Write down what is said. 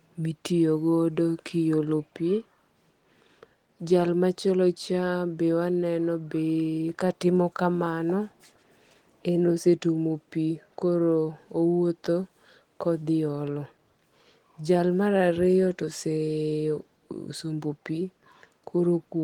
mitiyogodo kiolo pi. Jal machielo cha be waneno ka timo kamano. En osetuomo pi koro owuotho kodhi olo. Jal mar ariyo to ose sombo pi koro